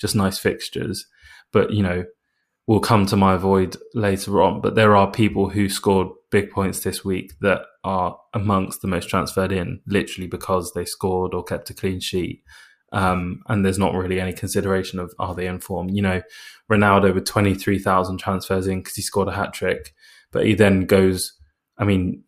just nice fixtures. But you know, we'll come to my void later on. But there are people who scored big points this week that are amongst the most transferred in, literally because they scored or kept a clean sheet. Um, and there's not really any consideration of are they in form. You know, Ronaldo with 23,000 transfers in because he scored a hat trick, but he then goes I mean,